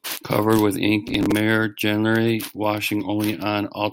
Covered with ink and mire generally, washing only on